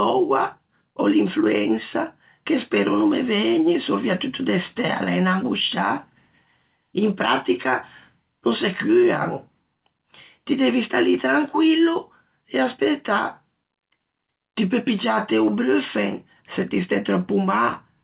oua, ò l'influensa, che spero no me vëgne, sorviatutto de stæ a l'é unn'angosciâ, in prattica no se cuan. Ti devi stâ lì tranquillo e aspëtâ. Ti peu piggiâte o brufen se ti stæ tròppo mâ,